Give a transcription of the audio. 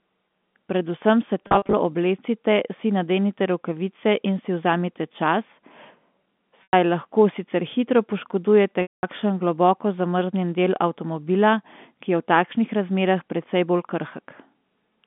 Predvsem se toplo oblecite, si nadenite rokavice in si vzemite čas, saj lahko sicer hitro poškodujete kakšen globoko zamrznjen del avtomobila, ki je v takšnih razmerah precej bolj krhek.